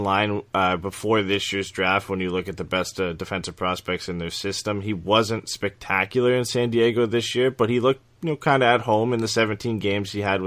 line uh, before this year's draft when you look at the best uh, defensive prospects in their system. He wasn't spectacular in San Diego this year, but he looked you know kind of at home in the 17 games he had